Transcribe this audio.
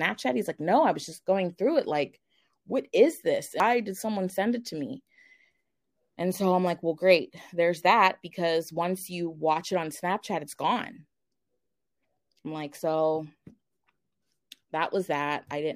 Snapchat? He's like, no, I was just going through it. Like, what is this? why did someone send it to me? And so I'm like, well, great. There's that because once you watch it on Snapchat, it's gone. I'm like, so that was that. I